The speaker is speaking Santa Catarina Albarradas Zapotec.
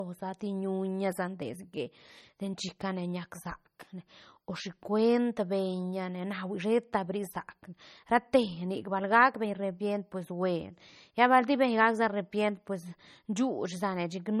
shilosa ti ñuña sa dee sique ten chicane ñac sacne o shicuent beña ne na hui sheta bri sacne ra te nic bal gac beñ repiend pues buen lla bal tisa beñ gaac repiend pues shuuch sane chic